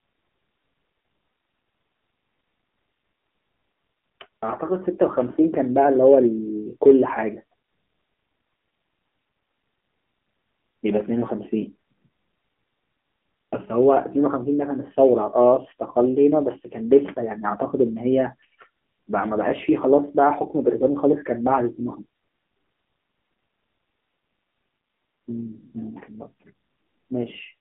اعتقد 56 كان بقى اللي هو ال- كل حاجه يبقى 52 بس هو 52 ده كان الثوره اه استقلينا بس كان لسه يعني اعتقد ان هي بقى ما بقاش فيه خلاص بقى حكم بريطاني خالص كان بعد 52 مم، ممكن برضه ماشي